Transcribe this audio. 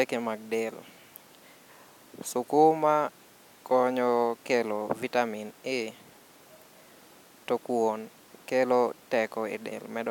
mag del ,sukuma konyo kelo vitamin A to kuon kelo teko e del medo